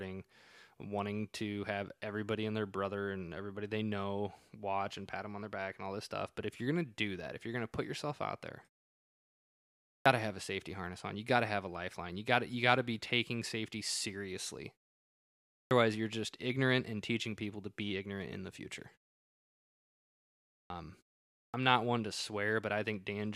wanting to have everybody and their brother and everybody they know watch and pat them on their back and all this stuff. But if you're going to do that, if you're going to put yourself out there, got to have a safety harness on. You got to have a lifeline. You got you got to be taking safety seriously. Otherwise, you're just ignorant and teaching people to be ignorant in the future. Um, I'm not one to swear, but I think Dan